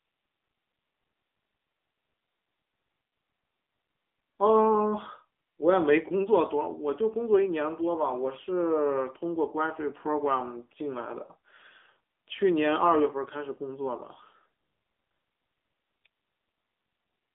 嗯，我也没工作多，我就工作一年多吧。我是通过 graduate program 进来的，去年二月份开始工作的。